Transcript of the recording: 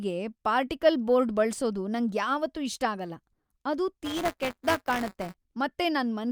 Particle board ಬಳ್ಸೋದು ನಂಗ್ಯಾವತ್ತೂ ಇಷ್ಟ ಆಗಲ್ಲ. ಅದು ತೀರಾ ಕೆಟ್ದಾಗ್ ಕಾಣತ್ತೆ ಮತ್ತೆ ನನ್‌